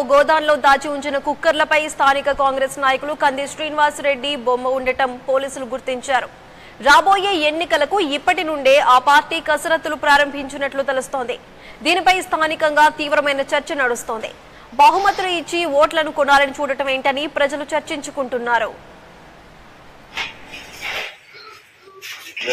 గోదాంలో దాచి ఉంచిన కుక్కర్లపై స్థానిక కాంగ్రెస్ నాయకులు కంది శ్రీనివాసరెడ్డి బొమ్మ ఉండటం పోలీసులు గుర్తించారు రాబోయే ఎన్నికలకు ఇప్పటి నుండే ఆ పార్టీ కసరత్తులు ప్రారంభించినట్లు తెలుస్తోంది దీనిపై స్థానికంగా తీవ్రమైన చర్చ నడుస్తోంది బహుమతులు ఇచ్చి ఓట్లను కొనాలని చూడటం ఏంటని ప్రజలు చర్చించుకుంటున్నారు